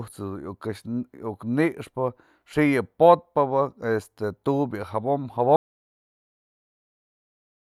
ujt's du iuk këx ni'ixpa, xi yë po'otpëbë este tu'ubë yë jabo'om jabo'om